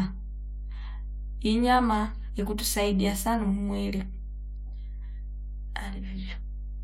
Inyama ikutusaidia sanu umwili ali vivyo